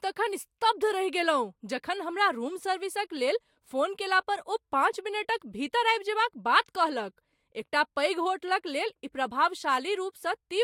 तखन स्तब्ध रहि गेलहुँ जखन हमरा रूम सर्विसक लेल फोन कयला पर ओ पाँच मिनटक भीतर आबि जयबाक बात कहलक। एकटा पैघ होटलक लेल ई प्रभावशाली रूपसँ